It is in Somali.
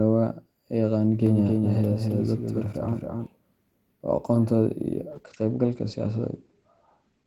looga yaqaan Kenya dhexdeeda sida dad firfircoon oo aqoontooda iyo ka-qaybgalka siyaasadeed